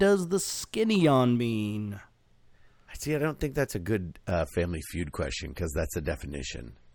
does the skinny on mean? See, I don't think that's a good uh, Family Feud question because that's a definition.